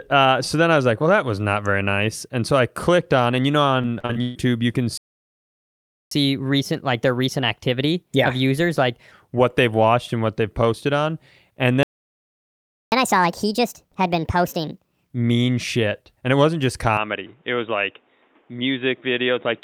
uh, so then I was like, well, that was not very nice. And so I clicked on, and you know, on on YouTube, you can see recent like their recent activity yeah. of users, like what they've watched and what they've posted on. And then I saw like he just had been posting mean shit, and it wasn't just comedy. It was like music videos, like just really sure. mean